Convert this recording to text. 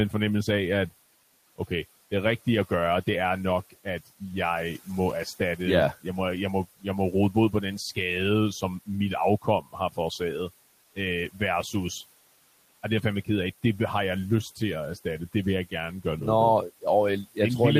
en fornemmelse af, at okay, det rigtige at gøre, det er nok, at jeg må erstatte, yeah. jeg, må, jeg, må, jeg må rode bod på den skade, som mit afkom har forårsaget, øh, versus, at det er fandme ked af, det har jeg lyst til at erstatte, det vil jeg gerne gøre noget Nå, med. Jo, jeg, jeg en tror,